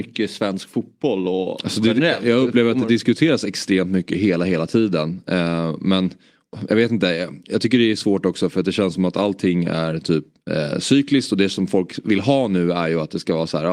mycket svensk fotboll? Och alltså det, jag upplever att det diskuteras extremt mycket hela, hela tiden. Eh, men jag vet inte, jag tycker det är svårt också för att det känns som att allting är typ eh, cykliskt och det som folk vill ha nu är ju att det ska vara så här,